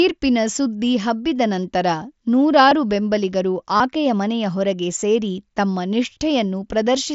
ತೀರ್ಪಿನ ಸುದ್ದಿ ಹಬ್ಬಿದ ನಂತರ, ನೂರಾರು ಬೆಂಬಲಿಗರು ಆಕೆಯ ಮನೆಯ ಹೊರಗೆ ಸೇರಿ ತಮ್ಮ ನಿಷ್ಠೆಯನ್ನು ಪ್ರದರ್ಶಿಸಿದರು.